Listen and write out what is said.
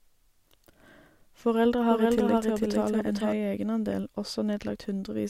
Foreldre har i tillegg til å betale en høy egenandel også nedlagt hundrevis